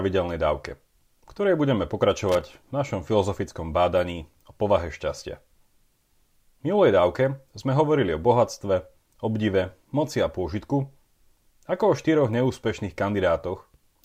pravidelnej dávke, v ktorej budeme pokračovať v našom filozofickom bádaní o povahe šťastia. V minulej dávke sme hovorili o bohatstve, obdive, moci a pôžitku, ako o štyroch neúspešných kandidátoch